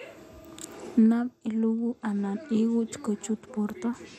Nap ilugui anan inguu kochut porto.